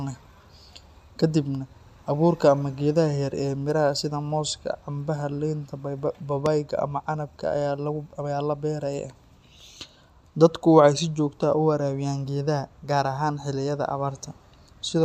leh. Ka dibna abuurka ama geedaha yaryar ee miraha sida mooska, cambaha, liinta, babaayga ama canabka ayaa la beerayaa. Dadku waxay si joogto ah u waraabiyaan geedaha, gaar ahaan xilliyada abaarta. Sidoo